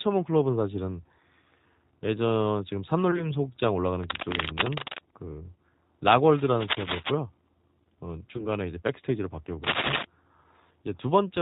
처음 온 클럽은 사실은 예전 지금 산놀림 소극장 올라가는 길 쪽에 있는 그 락월드라는 클럽이었고요. 어, 중간에 이제 백스테이지로 바뀌고 그랬죠. 이제 두 번째로